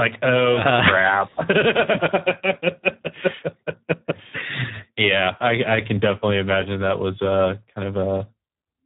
like, oh uh, crap! yeah, I I can definitely imagine that was uh kind of a